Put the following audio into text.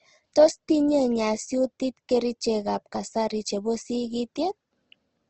Tos tinye nyasyutik kerichek ab kasari chebo sigisyet?